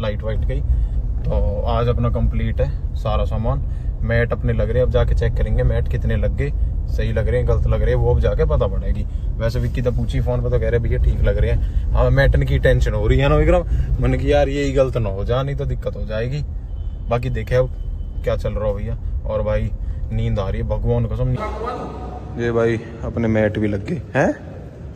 light white का ही तो आज अपना कंप्लीट है सारा सामान मैट अपने लग रहे हैं अब जाके चेक करेंगे मैट कितने लग गए सही लग रहे हैं गलत लग रहे हैं वो अब जाके पता पड़ेगी वैसे विक्की तो पूछी फोन पर तो कह रहे भैया ठीक लग रहे हैं हाँ मैटन की टेंशन हो रही है ना विक्रम मन की यार यही गलत ना हो जा नहीं तो दिक्कत हो जाएगी बाकी देखे अब क्या चल रहा हो भैया और भाई नींद आ रही है भगवान कसम ये भाई अपने मैट भी लग गए हैं